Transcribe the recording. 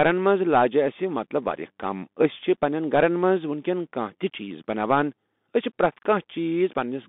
گرن منٛز لاجہِ اسہِ مطلب واریاہ کم۔ أسۍچھِ پَنٕٮنٮ۪ن گرن منٛز وۄنکیٚن کانٛہہ تہِ چیٖز بَناوان ۔ ٲسۍ پریٚتھ کانٛہہ چیٖز پَنٕنِس